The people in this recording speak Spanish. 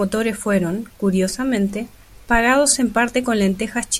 automotores fueron, curiosamente, pagados en parte con lentejas